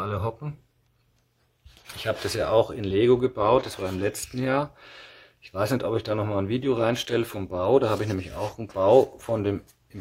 alle hocken. Ich habe das ja auch in Lego gebaut, das war im letzten Jahr. Ich weiß nicht, ob ich da nochmal ein Video reinstelle vom Bau. Da habe ich nämlich auch einen Bau von dem